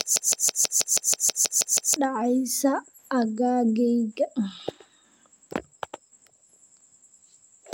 dhacaysa aaggayga